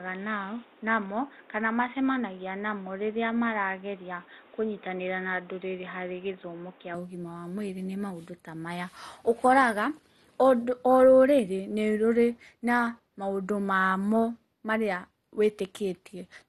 namo kana macemanagia namo rĩrĩa marageria kũnyitanĩra na andũ harĩ gĩthomo kĩa ũgima wa mwĩrĩ nĩ maũndũ ta maya; Ũkoraga o rũrĩrĩ nĩ rũrĩ na maũndũ mamo marĩa wĩtĩkĩtie.